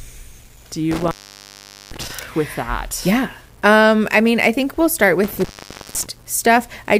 do you with that? Yeah. Um, I mean, I think we'll start with stuff. I